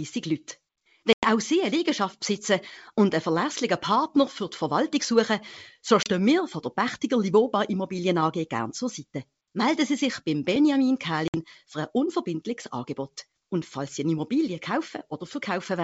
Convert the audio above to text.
30 Leuten. Wenn auch Sie eine Liegenschaft besitzen und einen verlässlichen Partner für die Verwaltung suchen, so stehen wir von der Pächtiger Livoba Immobilien AG gern zur Seite. Melden Sie sich beim Benjamin Kalin für ein unverbindliches Angebot. Und falls Sie eine Immobilie kaufen oder verkaufen